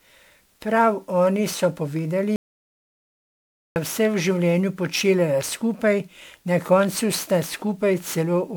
Prav oni so povedali, sta vse v življenju počela skupaj, na koncu sta skupaj celo